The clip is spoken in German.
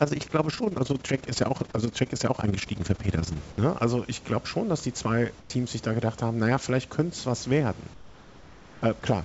Also ich glaube schon. Also Track ist ja auch, also Track ist ja auch eingestiegen für Petersen. Ne? Also ich glaube schon, dass die zwei Teams sich da gedacht haben, naja, vielleicht könnte es was werden. Äh, klar,